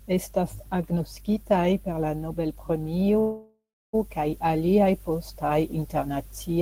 estas agnoskitaj per la Nobel-premio kaj aliaj postaj internaciaj